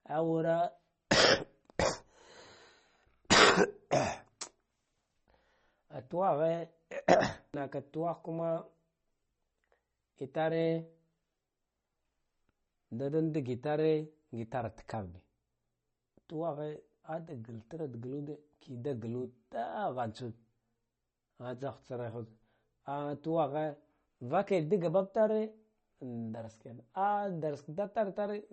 A wure tuwaghe na ka tuwagh kama itare da dige itare ngi tare tikav bi tuwa ghe a da giltira da gil ude ki da gilu daghan tsude ghajah tsir nude tuwaghe vake diga babtare in dars kiyane a darse ka dadtare itare